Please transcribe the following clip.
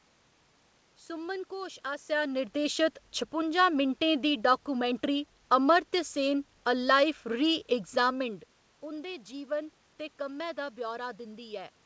सुमन घोश आसेआ निर्देशत छपुंजा मिंटें दी documentary 'Amartya Sen, a life reexamined' उं'दे जीवन ते कम्मै दा ब्यौरा दिंदी ऐ।